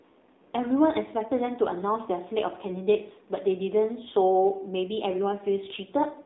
everyone expected them to announce their slate of candidates but they didn't so maybe everyone feels cheated